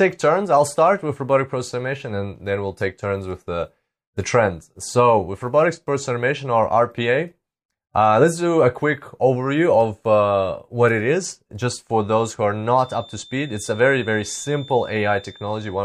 take turns. I'll start with robotic process automation and then we'll take turns with the the trend. So with robotic process automation or RPA, uh, let's do a quick overview of uh, what it is, just for those who are not up to speed. It's a very, very simple AI technology, one